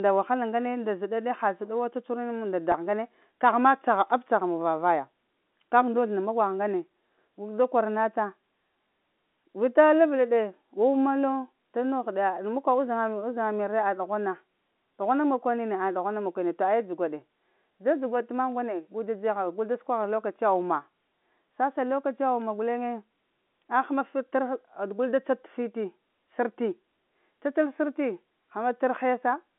nda wahala ŋgane nda zəɗe-ɗe cuhura yiŋ nda dagh ŋgane. Amma caha ap caha mup va vaya, kak dozl nda makwagh ŋgane gu ka da kwara na ta, vita labla ɗe, wuwuna lo t'negh ka uza makwa uzarya men re? Duhwan dughwa mako nini a dzugwa ɗe dza dzugwa ɗe t'makw ŋgane gu da səkwagha lokaciya wuma sasa lokaciya wuma guleŋe a həma fit ter gul da ca t’ fiti, sərti cacal sərti həma tər hesa